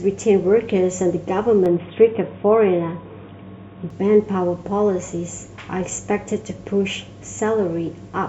retain workers and the government's stricter foreigner manpower policies are expected to push salary up